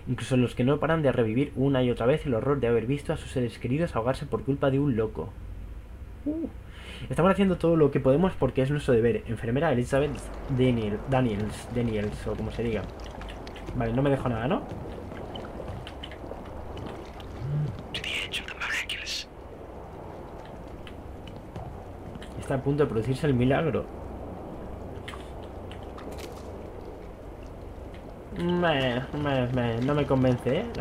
Incluso los que no paran de revivir una y otra vez el horror de haber visto a sus seres queridos ahogarse por culpa de un loco. Uh. Estamos haciendo todo lo que podemos porque es nuestro deber. Enfermera Elizabeth Daniel, Daniels, Daniels, o como se diga. Vale, no me dejo nada, ¿no? Está a punto de producirse el milagro. no me convence, ¿eh? La